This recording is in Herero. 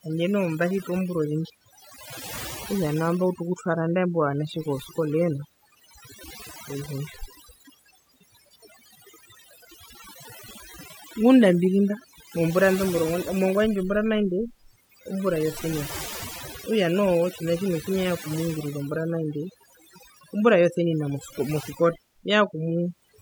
handje noho mbatjiti ozombura ozengi okutja nao mbautu okutwara nandae imbo vanatje koskolee noo avihe mbio ngunda ambirimba mozombura ndo murongo omwangu wandje ombura ndjimaiyende omburaye oseninaokutja noho otjina tjimevanga okumungurira ombura ndjimaiyende omburaye osenina mo mosikore mevanga okumuu